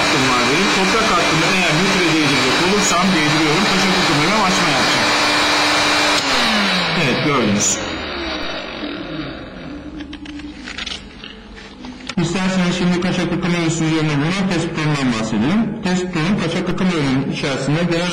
hattım var benim. Toprak hattımı eğer nötr değdirecek olursam değdiriyorum. Kaçak akım ögemi açma Evet gördünüz. İsterseniz şimdi kaçak akım eğrisi üzerine bulunan tespitlerinden bahsedelim. Tespitlerin kaçak akım eğrinin içerisinde gelen